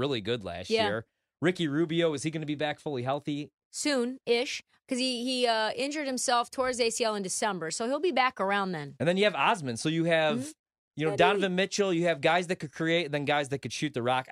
really good last yeah. year. Ricky Rubio, is he going to be back fully healthy? soon ish because he he uh, injured himself towards ACL in December, so he'll be back around then. And then you have Osman, so you have mm-hmm. You know, Donovan Mitchell, you have guys that could create and then guys that could shoot the rock.